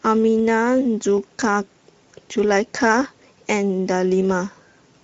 Aminah Zulaikha and Delima